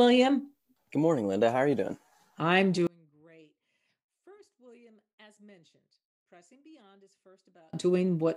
William. Good morning, Linda. How are you doing? I'm doing great. First, William, as mentioned, Pressing Beyond is first about doing what